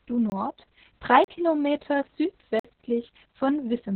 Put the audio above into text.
du Nord, drei Kilometer südwestlich von Wissembourg.